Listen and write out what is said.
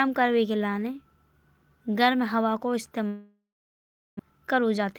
करण के लाने गरम हवा को इस्तेमाल करत जात